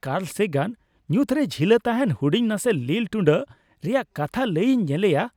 ᱠᱟᱨᱞ ᱥᱮᱜᱟᱱ ᱧᱩᱛᱨᱮ ᱡᱷᱤᱞᱟᱹ ᱛᱟᱦᱮᱱ ᱦᱩᱰᱤᱧ ᱱᱟᱥᱮ ᱞᱤᱞ ᱴᱩᱰᱟᱹᱜ ᱨᱮᱭᱟᱜ ᱠᱟᱛᱷᱟ ᱞᱟᱹᱭ ᱤᱧ ᱧᱮᱞᱮᱭᱟ